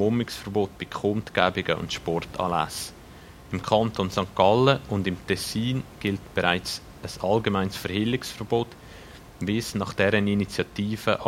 Vermummungsverbot bei Kundgebungen und Sportanlässen. Im Kanton St. Gallen und im Tessin gilt bereits ein allgemeines Verhehlungsverbot, wie es nach deren Initiative